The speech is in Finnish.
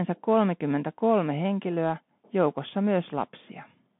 33 henkilöä, joukossa myös lapsia.